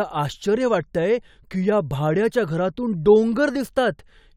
आश्चर्य वाटतंय की या भाड्याच्या घरातून डोंगर दिसतात.